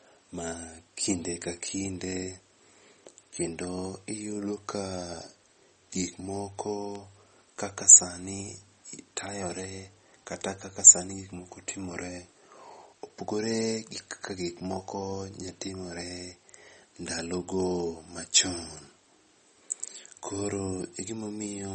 ma kinde ka kinde kendo iyudo ka gik moko kaka sani tayore kata kaka sani gik moko timore opogore gi kaka gik moko nyo timore ndalogo machon. Koro e gima omiyo